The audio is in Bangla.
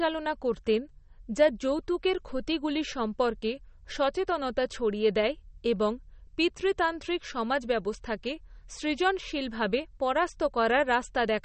পরিচালনা করতেন, যা যৌতুকের ক্ষতিগুলি সম্পর্কে সচেতনতা ছড়িয়ে দেয় এবং পিতৃতান্ত্রিক সমাজব্যবস্থাকে সৃজনশীলভাবে পরাস্ত করার রাস্তা দেখায়।